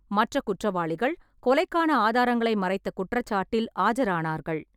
மற்ற குற்றவாளிகள் கொலைக்கான ஆதாரங்களை மறைத்த குற்றச்சாட்டில் ஆஜரானார்கள்.